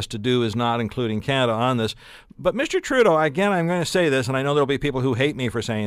to do is not including Canada on this. But Mr. Trudeau, again, I'm going to say this, and I know there'll be people who hate me for saying